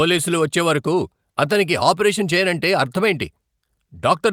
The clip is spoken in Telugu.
పోలీసులు వచ్చేవరకు అతనికి ఆపరేషను చెయ్యనంటే అర్ధమేంటి? డాక్టరువి